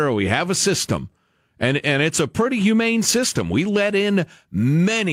We have a system. And and it's a pretty humane system. We let in many